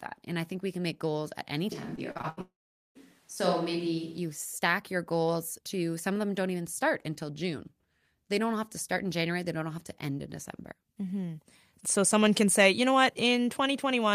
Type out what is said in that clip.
that. And I think we can make goals at any time of the year, obviously. So maybe you stack your goals to some of them don't even start until June. They don't have to start in January, they don't have to end in December. Mm-hmm. So someone can say, you know what, in 2021,